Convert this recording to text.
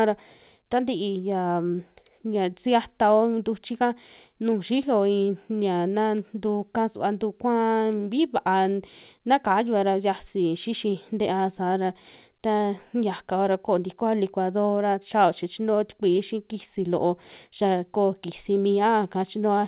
ra tantii ya xia sixiatao ntuchika nuju xiyo ii xa na tuu kaa suva ntu kuaa xiji vaa na kayua ra yasi xixi ntea saa ra ta yakao ra koo tikoa licuadora xia cha chinuo tikui xii kisi loo, xia koo kisi miiya'ka chinuoa